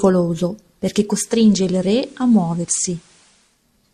pericoloso perché costringe il re a muoversi.